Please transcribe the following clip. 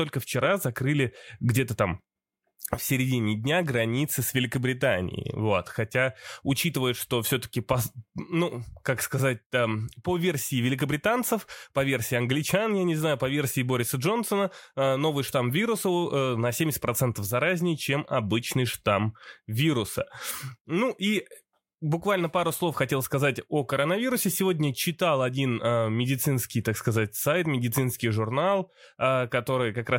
только вчера закрыли где-то там в середине дня границы с Великобританией. Вот. Хотя, учитывая, что все-таки, по, ну, как сказать, там, по версии великобританцев, по версии англичан, я не знаю, по версии Бориса Джонсона, э, новый штамм вируса э, на 70% заразнее, чем обычный штамм вируса. Ну и Буквально пару слов хотел сказать о коронавирусе. Сегодня читал один э, медицинский, так сказать, сайт, медицинский журнал, э, который как